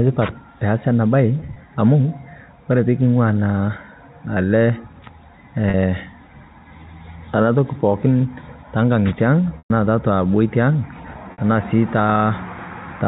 Enetipat pee aasi ena baye amu kore pii iking'uaa naa ele ee ana ntoki pookin ta nkaang'atie ang' tana te atua bootie ang' tana sii ta ta